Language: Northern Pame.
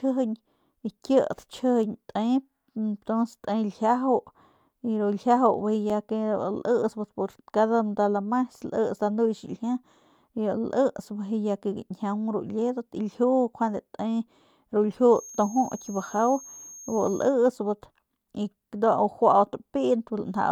tchjijiñ kit tchjijiñ te ljiaju y ru ljiaju bu lisbat cada nda lames lits nda nuye xiljia biu lits bijiy ke ya gañjiaung ru liedat lju njuande te ljiu tujuky bajau bu lisbat bu nau juaut piint pus lanjaut